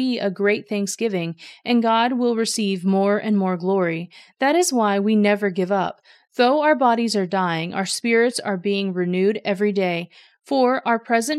be a great thanksgiving, and God will receive more and more glory. That is why we never give up. Though our bodies are dying, our spirits are being renewed every day. For our present